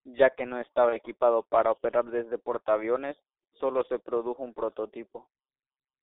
Ya que no estaba equipado para operar desde portaaviones, solo se produjo un prototipo.